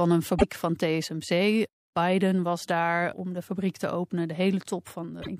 van een fabriek van TSMC. Biden was daar om de fabriek te openen. De hele top van de